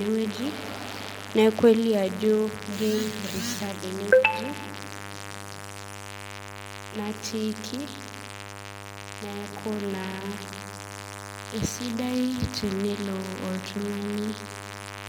enewueji neaku kelio ajo reserve enewueji nattiki neaku na esidai tenelo oltunganu